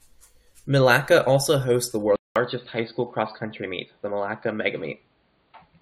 Milaca also hosts the world's largest high school cross-country meet, The Milaca Mega-Meet.